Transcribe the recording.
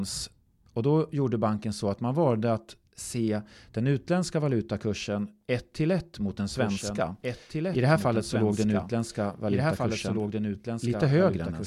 Och då gjorde banken så att man valde att se den utländska valutakursen 1 till 1 mot den svenska. I det här fallet så låg den utländska valutakursen lite högre än den